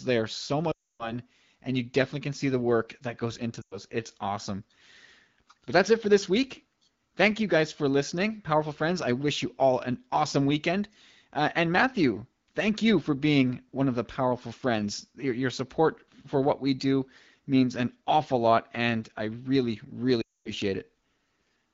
they are so much fun, and you definitely can see the work that goes into those. It's awesome. But that's it for this week. Thank you guys for listening, powerful friends. I wish you all an awesome weekend. Uh, and Matthew, thank you for being one of the powerful friends. Your, your, support for what we do means an awful lot, and I really, really appreciate it.